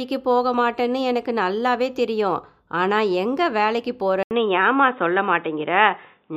வழிக்கு போக மாட்டேன்னு எனக்கு நல்லாவே தெரியும் ஆனால் எங்கே வேலைக்கு போகிறேன்னு ஏமா சொல்ல மாட்டேங்கிற